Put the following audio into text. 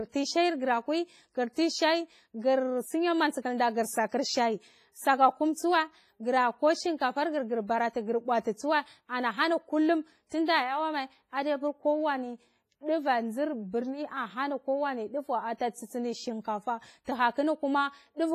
ka kowapar neh ga dulbwa sugar neh gir tei shai gai akin gar ti shai kar sunya nantsikal nda aka shai tsaka kum tsuweh kara ko shinkafa kir kir barati kir bwati tsuweh ana hani kulum ti nda eh weh adeya pir kowani duveh tsi nzir bami aha hani kowani dufu ata tsi tsi ni shankafa tahakuni koma duvu